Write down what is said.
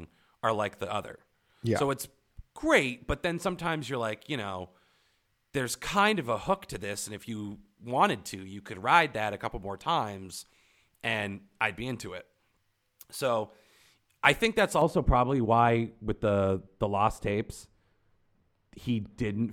are like the other. Yeah. So it's great, but then sometimes you're like, you know, there's kind of a hook to this, and if you wanted to, you could ride that a couple more times and I'd be into it. So I think that's also probably why with the the lost tapes he didn't